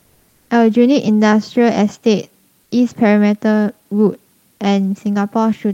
Aljunied Industrial Estate East Perimeter Road and Singapore Shooting